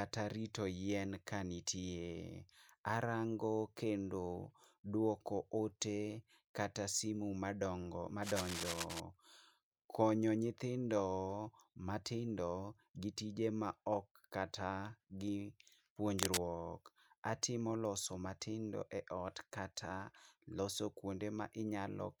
kata rito yien ka nitie. Arango kendo duoko ote kata simu madongo madonjo. Konyo nyithindo matindo gi tije maok kata gi puonjoruok. Atimo loso matindo e ot kata loso kuonde ma inyalo